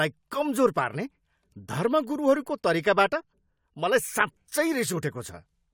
कमजोर पार्ने धर्मगुरुहरूको तरिकाबाट मलाई साँच्चै रिस उठेको छ।